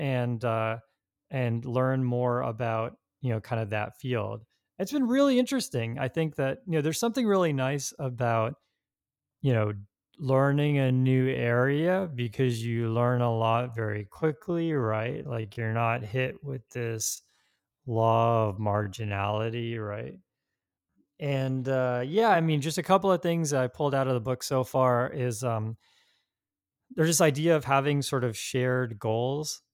and uh, and learn more about you know kind of that field it's been really interesting i think that you know there's something really nice about you know learning a new area because you learn a lot very quickly, right? Like you're not hit with this law of marginality, right? And uh, yeah, I mean, just a couple of things I pulled out of the book so far is um, there's this idea of having sort of shared goals